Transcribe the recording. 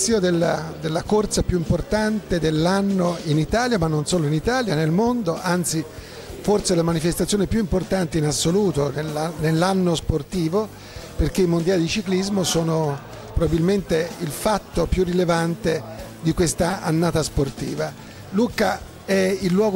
della, della corsa più importante dell'anno in Italia, ma non solo in Italia, nel mondo, anzi forse la manifestazione più importante in assoluto nell'anno sportivo, perché i mondiali di ciclismo sono probabilmente il fatto più rilevante di questa annata sportiva. Lucca è il luogo